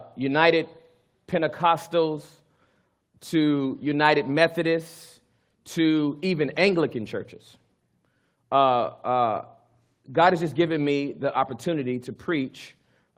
United Pentecostals, to United Methodists, to even Anglican churches. Uh, uh, God has just given me the opportunity to preach